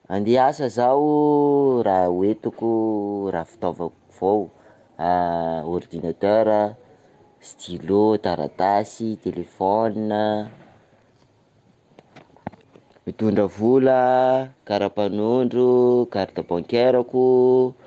Ande hiasa zaho, raha hoentiko, raha fitaova avao, ordinateur, stylo, taratasy, telephone, mitondra vola, karapanondro, carte bancaireko.